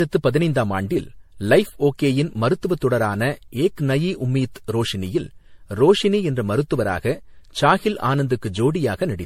பதினைந்தாம் ஆண்டில் லைஃப் ஓகேயின் மருத்துவத் தொடரான ஏக் நயி உம்மீட் ரோஷினியில், ரோஷினி என்ற மருத்துவராக சாஹில் ஆனந்துக்கு ஜோடியாக